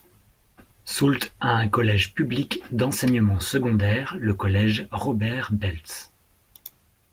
Soultz a un collège public d'enseignement secondaire, le collège Robert Beltz.